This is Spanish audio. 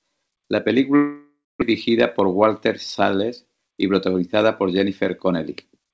La película dirigida por Walter Salles, y protagonizada por Jennifer Connelly.